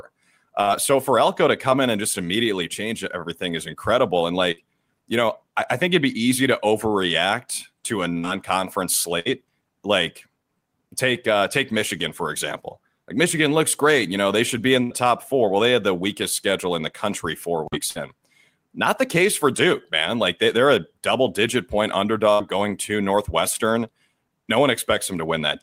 Uh, so for Elko to come in and just immediately change everything is incredible. And like, you know, I, I think it'd be easy to overreact to a non conference slate like take uh, take Michigan for example. Like Michigan looks great, you know they should be in the top four. Well, they had the weakest schedule in the country four weeks in. Not the case for Duke, man. Like they, they're a double digit point underdog going to Northwestern. No one expects them to win that